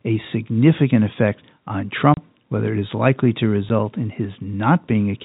a significant effect on Trump, whether it is likely to result in his not being a